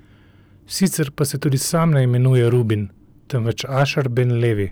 Sicer pa se tudi sam ne imenuje Rubin, temveč Ašer ben Levi.